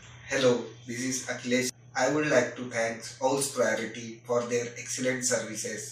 Hello, this is Akhilesh. I would like to thank Owlspriority for their excellent services.